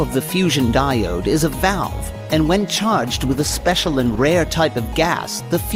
of the fusion diode is a valve, and when charged with a special and rare type of gas, the